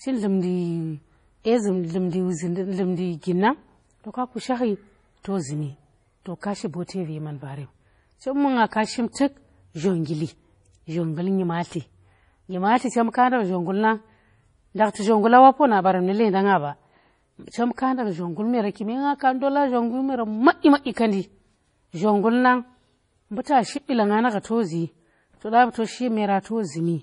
chin dlumndi dye zum- dlumndi wuzi dlumndi gin nang to kushakhi to zumi, kaa shi boote ve man vaarem nga ka shim tuk zhongnggili, zhongnggil nyimatli nyimatli chemka ndakhi zhongnggil nang, ndakhti zhongngula wa poona nu lendanga ba, chemka ndakh zhongnggul meera madyi ma dyi, zhongnggul na, mbu ta ship bilanga nu gha tozi to daba to shi yereema tozi